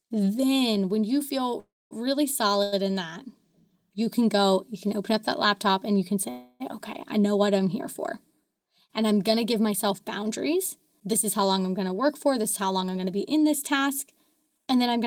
Then, when you feel really solid in that, you can go, you can open up that laptop and you can say, okay, I know what I'm here for. And I'm going to give myself boundaries. This is how long I'm going to work for. This is how long I'm going to be in this task and then I'm going